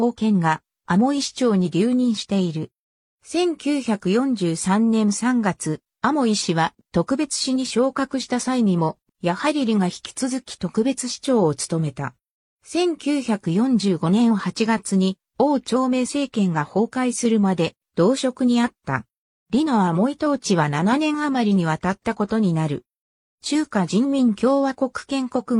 ーケンが、アモイ市長に留任している。1943年3月、アモイ氏は特別市に昇格した際にも、やはりリが引き続き特別市長を務めた。1945年8月に王朝明政権が崩壊するまで同職にあった。李のアモイ統治は7年余りにわたったことになる。中華人民共和国建国